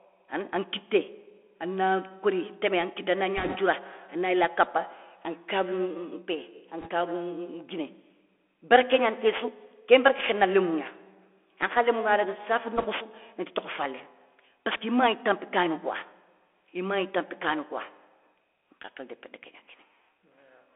An ankité, ana kori témé, an kité ana gna dioura, ana yila kapa. ankagoumou mpéyé, ankagoumou nguiné. Berké gnane késsou, kén berké khéna lémou gna, ankha lémou ngana daga saféri nokhoussou, inta tokho falé, passkimani tampi kanikouwa, imani tampi kanikouwa, nhakhile dépé ni kégna kiniŋa.